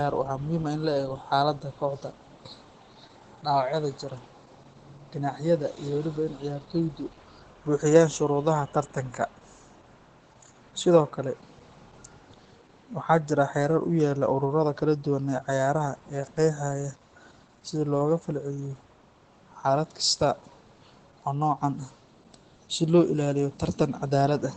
ciyar, waxaa muhiim ah in la eego xaaladda kooxda, dhaawacyada jira, ganaaxyada iyo waliba in ciyartoydu buuxinayaan shuruudaha tartanka. Sidoo kale, waxaa jira xeerar u yaalla ururada kala duwan ee cayaaraha oo qeexaya sida looga falceliyo xaalad kasta oo noocan ah si loo ilaaliyo tartan cadaalad ah.